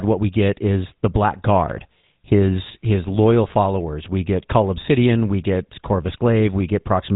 what we get is the Black Guard, his his loyal followers. We get Cull Obsidian, we get Corvus Glaive, we get Proxima